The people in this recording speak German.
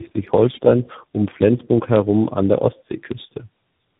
Schleswig-Holsteins um Flensburg herum an der Ostseeküste.